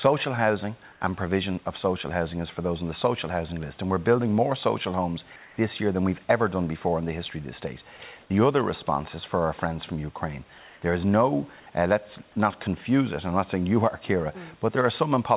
Social housing and provision of social housing is for those on the social housing list. And we're building more social homes this year than we've ever done before in the history of the state. The other response is for our friends from Ukraine. There is no, uh, let's not confuse it. I'm not saying you are, Ciara, mm. but there are some in